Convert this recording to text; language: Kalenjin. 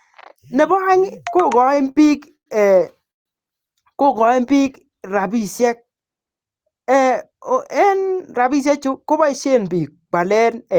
Nebo aeng, kogoin piik rabisiek, kipaisien